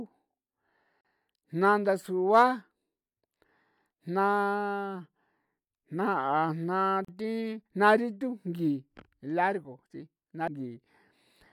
jna ndasua jna jna jna thi jna rithunkji largo si jna ngji